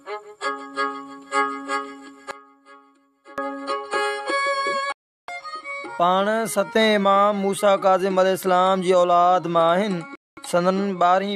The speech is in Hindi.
पान सतें इमाम मूसा काज़िम अलाम जी औलाद माहिन सदन बारह